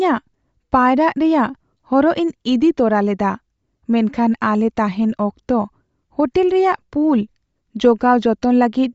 ᱤᱧᱟᱹᱜ ᱯᱟᱭᱨᱟᱜ ᱨᱮᱟᱭᱜ ᱦᱚᱨᱚᱜ ᱤᱧ ᱤᱫᱤ ᱛᱚᱨᱟ ᱞᱮᱫᱟ ᱢᱮᱱᱠᱷᱟᱱ ᱟᱞᱮ ᱛᱟᱦᱮᱱ ᱚᱠᱛᱚ ᱦᱳᱴᱮᱞ ᱨᱮᱭᱟᱜ ᱯᱩᱞ ᱡᱚᱜᱟᱣ ᱡᱚᱛᱚᱱ ᱞᱟᱹᱜᱤᱫ